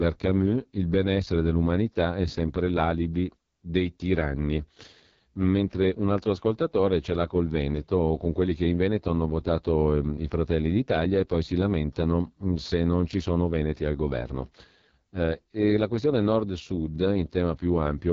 Camus, il benessere dell'umanità è sempre l'alibi dei tiranni. Mentre un altro ascoltatore ce l'ha col Veneto o con quelli che in Veneto hanno votato eh, i Fratelli d'Italia e poi si lamentano mm, se non ci sono veneti al governo. Eh, la questione nord-sud, in tema più ampio